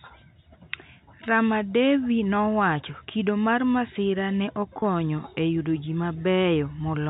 Rema Devi nowacho “Kido mar masira ne okonyo e yudo ji mabeyo